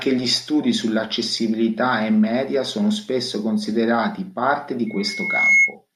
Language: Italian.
gli studi sull’accessibilità ai media sono spesso considerati parte di questo campo.